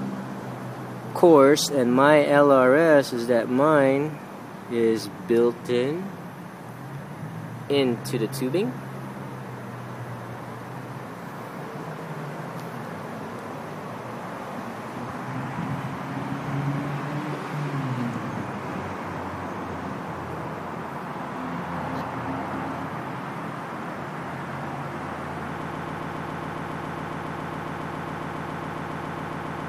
CORS and my LRS is that mine is built in into the tubing